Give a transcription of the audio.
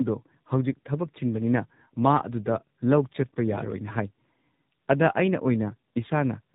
ꯏꯕꯨꯡꯗꯣ ꯍꯧꯖꯤꯛ ꯊꯕꯛ ꯆꯤꯟꯕꯅꯤꯅ ꯃꯥ ꯑꯗꯨꯗ ꯂꯧ ꯆꯠꯄ ꯌꯥꯔꯣꯏꯅ ꯍꯥꯏ ꯑꯗ ꯑꯩꯅ ꯑꯣꯏꯅ ꯏꯁꯥꯅ